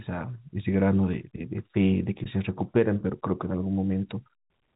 esa, ese grano de, de, de fe de que se recuperan, pero creo que en algún momento